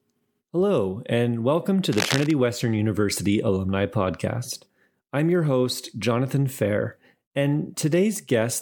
Hello, and welcome to the Trinity Western University Alumni Podcast. I'm your host, Jonathan Fair, and today's guest